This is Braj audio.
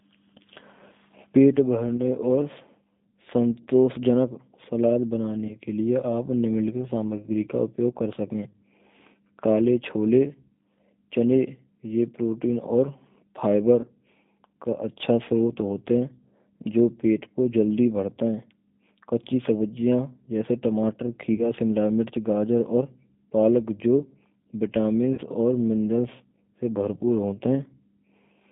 Pet bharane aur santoshajanak salaad banaane ke lie aap neimnlikhit samagre ka upayog kar sake. Kaale chhole chane: yeh protein aur fiber ka achchha strot hoat hain. Joo pet ko jaldee bharata hai. Kachi sabjee jaise tamaatar kheera shimala mirch, gaajar, aur palak jo vitaamin aur minarals se bharapur hote hain.